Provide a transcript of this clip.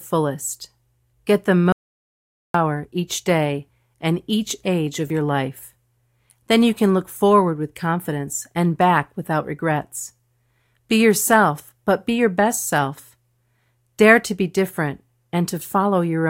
fullest. Get the most hour, each day, and each age of your life. Then you can look forward with confidence and back without regrets. Be yourself, but be your best self. Dare to be different and to follow your